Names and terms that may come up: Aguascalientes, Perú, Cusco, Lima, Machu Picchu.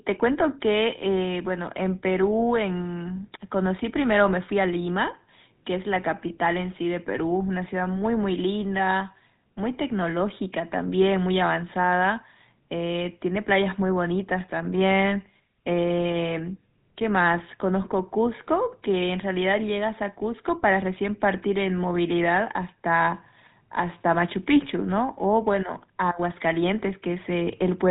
te cuento que, eh, bueno, en Perú en... conocí primero, me fui a Lima, que es la capital en sí de Perú, una ciudad muy, muy linda, muy tecnológica también, muy avanzada, eh, tiene playas muy bonitas también. eh, ¿qué más? Conozco Cusco, que en realidad llegas a Cusco para recién partir en movilidad hasta... hasta Machu Picchu, ¿no? O bueno, Aguascalientes, que es eh, el